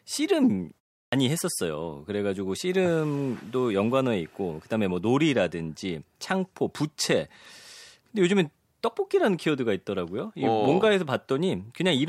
씨름 많이 했었어요. 그래가지고 씨름도 연관어에 있고 그 다음에 뭐 놀이라든지 창포, 부채 근데 요즘엔 떡볶이라는 키워드가 있더라고요. 어. 뭔가에서 봤더니 그냥